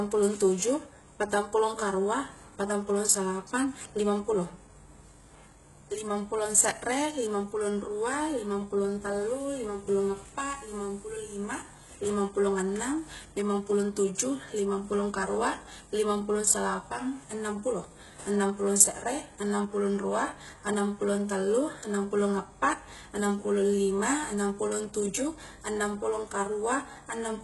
pulong tuju, patang pulong karua, patang pulong salapang, limampulo, limampulong sere, limampulong rua, limampulong tallu, limampulong appa, limampulong lima, limampulong annang, limampulong tuju, limampulong karua, limampulong salapang, annangpulo, annang pulong sere, annang pulong rua, annang pulong tallu, annang pulong appa, annang pulong lima, annang pulong tuju, annang pulong karua, annang